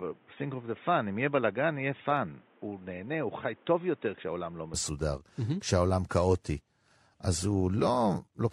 think of the fun, אם יהיה בלאגן יהיה פאן. הוא נהנה, הוא חי טוב יותר כשהעולם לא מסודר, mm-hmm. כשהעולם כאוטי. אז הוא לא לוקח